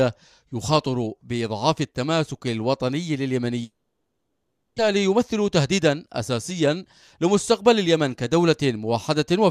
يخاطر بإضعاف التماسك الوطني لليمنيين وبالتالي يمثل تهديدا أساسيا لمستقبل اليمن كدولة موحدة